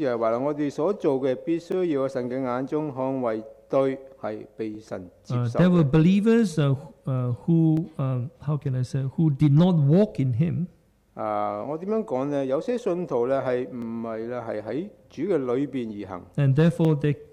就係話啦，我哋所做嘅必須要神嘅眼中看為對。there were believers uh, uh, who, um, how can I say, who did not walk in Him. Uh, and therefore they